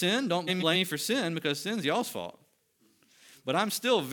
sin. Don't blame me for sin because sin's y'all's fault. But I'm still